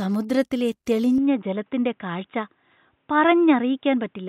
സമുദ്രത്തിലെ തെളിഞ്ഞ ജലത്തിന്‍റെ കാഴ്ച പറഞ്ഞറിയിക്കാൻ പറ്റില്ല